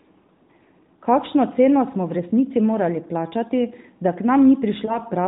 Kakšno ceno smo v resnici morali plačati, da k nam ni prišla prava